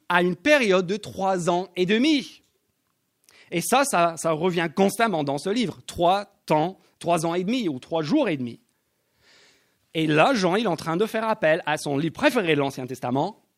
à une période de 3 ans et demi. Et ça, ça, revient constamment dans ce livre, 3 temps, 3 ans et demi ou 3 jours et demi. Et là, Jean, il est en train de faire appel à son livre préféré de l'Ancien Testament,